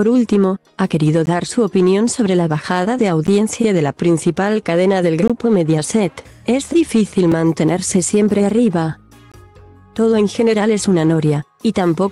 Por último, ha querido dar su opinión sobre la bajada de audiencia de la principal cadena del grupo Mediaset. Es difícil mantenerse siempre arriba. Todo en general es una noria, y tampoco